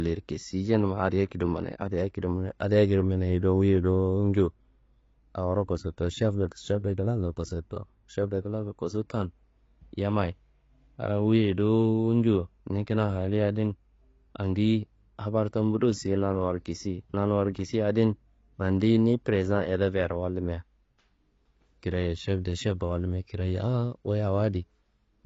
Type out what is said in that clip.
gullirki sijenumma adi akedo manayi, adi akedo manayi, adi akedo manayi, do wuyei dowo ño. Aworo kosotowo šef šef de klas kosotowo, šef de klas kosotowowan yammayi a wuyiyei dowo ño, ni kina haliye adin andiyi habar taburo siye nanummaro kisiye. Nanummaro kisiye adin andiyi ni presa elevearo wallumia kiraye, šef de šef wallumia kiraye aa wu awo adi wuyi